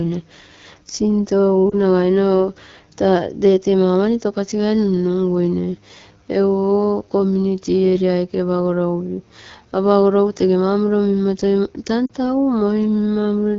Sinto egu nagainogo taa lee tee mau mani tokasigai nunnungui eguogo komuniti aike apagorogo tese mau morilo minno toi tantagumoim, minmo toi mau morilo